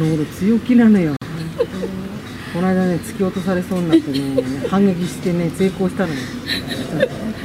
の俺強気なのよこの間ね突き落とされそうになってね反撃してね成功したのよ